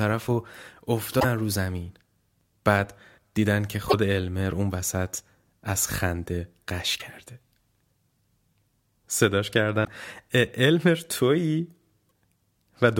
طرف و افتادن رو زمین بعد دیدن که خود المر اون وسط از خنده قش کرده صداش کردن المر تویی و